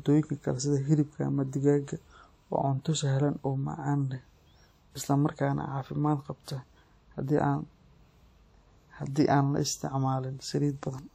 cuntooyinka kale sida hilibka ama digaagga. Waa cunto sahlan oo macaan leh isla markaana caafimaad qabta haddii aan la isticmaalin saliid badan.